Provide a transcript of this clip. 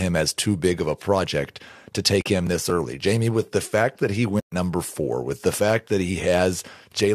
him as too big of a project to take him this early. Jamie, with the fact that he went number four, with the fact that he has Jalen